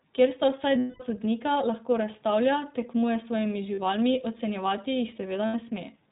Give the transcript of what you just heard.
Kjer sta vsaj sodnika, lahko razstavlja, tekmuje s svojimi živalmi, ocenjevati jih seveda ne sme.